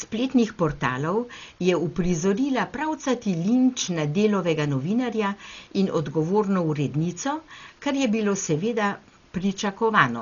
spletnih portalov je uprizorila pravcati linč na Delovega novinarja in odgovorno urednico, kar je bilo seveda pričakovano.